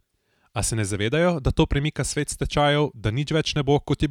A se ne zavedajo, da to premika svet s tečajev, da nič več ne bo, kot je